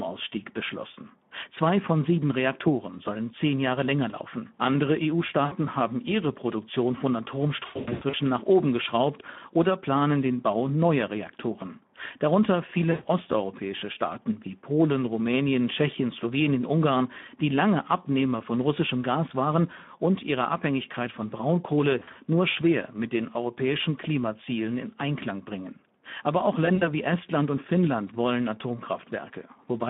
Atomausstieg beschlossen. Zwei von sieben Reaktoren sollen zehn Jahre länger laufen. Andere EU-Staaten haben ihre Produktion von Atomstrom inzwischen nach oben geschraubt oder planen den Bau neuer Reaktoren. Darunter viele osteuropäische Staaten wie Polen, Rumänien, Tschechien, Slowenien, Ungarn, die lange Abnehmer von russischem Gas waren und ihre Abhängigkeit von Braunkohle nur schwer mit den europäischen Klimazielen in Einklang bringen. Aber auch Länder wie Estland und Finnland wollen Atomkraftwerke, wobei